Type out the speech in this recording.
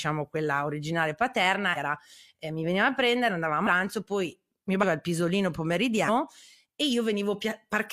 diciamo quella originale paterna, era eh, mi veniva a prendere, andavamo pranzo, poi mio il pisolino pomeridiano e io venivo pia-